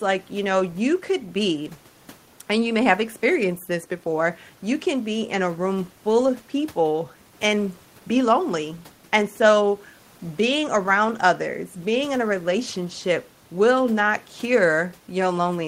like, you know, you could be, and you may have experienced this before, you can be in a room full of people and be lonely. And so being around others, being in a relationship will not cure your loneliness.